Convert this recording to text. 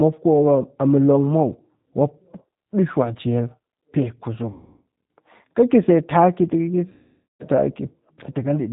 mop ku mop a mu long muw mop ɗi shwa jel pe kusum kɨ ki set taki tɨ kɨ taki tɨ kale